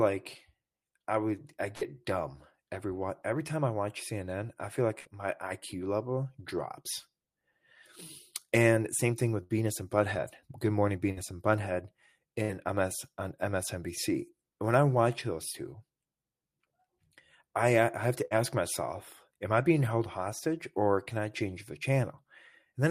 like I would. I get dumb every every time I watch CNN. I feel like my IQ level drops. And same thing with Beavis and Butthead. Good morning, Beavis and Butthead, in MS on MSNBC. When I watch those two, I I have to ask myself am I being held hostage or can I change the channel? And then